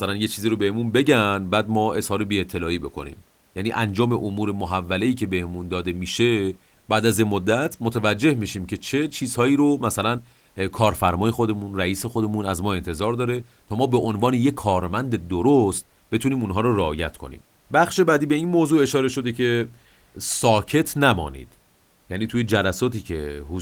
مثلا یه چیزی رو بهمون بگن بعد ما اظهار بی اطلاعی بکنیم یعنی انجام امور محوله که بهمون داده میشه بعد از مدت متوجه میشیم که چه چیزهایی رو مثلا کارفرمای خودمون رئیس خودمون از ما انتظار داره تا ما به عنوان یک کارمند درست بتونیم اونها رو رعایت کنیم بخش بعدی به این موضوع اشاره شده که ساکت نمانید یعنی توی جلساتی که